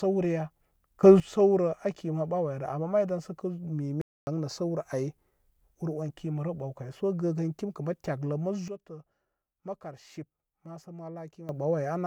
səwrə ai ur on ki mə rew ɓaw kə' ai. sə gəgən kim kə mə tyaglə mə zotə mə kar sip maa sə ma laa ki mə ɓaw ai aa